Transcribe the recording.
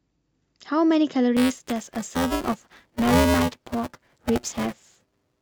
How Many Calories Does A Serving of Marmite Pork Ribs Have